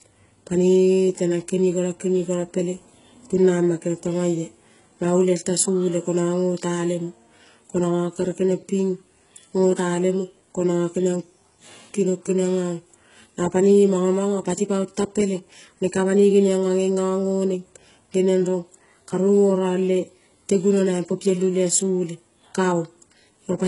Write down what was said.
pane tenang kene kolong kenekolong, peleng tungama keniong tong oeia manga, olial tasole konanga ngota lemo konongo kere keniong ping ngota lemo konongo keniong kinong keniong, ea ong nongo mongo mongo pati paong tang peleng neng ka banoi geniongea, ngengo ngo neng geniong rong kaneng ngo rong lete gunonoi po piel olial sole kaong. Oro